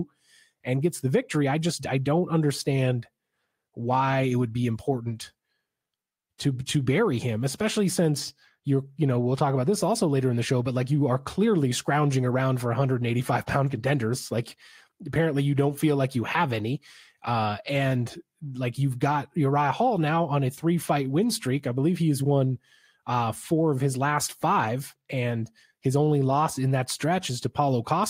and gets the victory. I just I don't understand why it would be important to to bury him, especially since you're you know we'll talk about this also later in the show but like you are clearly scrounging around for 185 pound contenders like apparently you don't feel like you have any. Uh, and like you've got Uriah Hall now on a three fight win streak. I believe he's won uh, four of his last five, and his only loss in that stretch is to Paulo Costa,